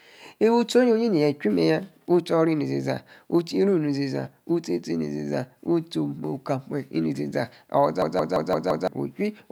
iwi utie oh-yi-yi neyie chwi mer yaa. ostie ora. ini-zi-za ostie. yie tuu. eni-zi za ostu-tie. eni-ziza. nu-tie. oka wumeryi. ini-ziza. orr. eizi-ali-eluii.